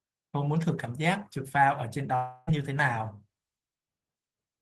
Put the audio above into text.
tôi muốn thử cảm giác trượt phao ở trên đó như thế nào